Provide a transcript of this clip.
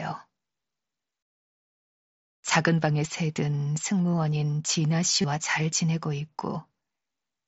작은 방에 새든 승무원인 진아 씨와 잘 지내고 있고,